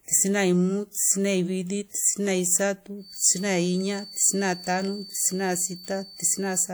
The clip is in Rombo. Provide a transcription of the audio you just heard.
Tisini na imu. tisini na ivili. tisini na isatu. tisini na inya. tisini na tanu. tisini na sita. tisini na